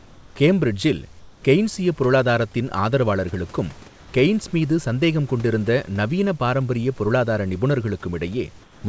கேம்பிரிட்ஜில், கெய்ன்ஸிய பொருளாதாரத்தின் ஆதரவாளர்களுக்கும், கெய்ன்ஸ் மீது சந்தேகம் கொண்டிருந்த நவீன பாரம்பரிய பொருளாதார நிபுணர்களுக்கும் இடையே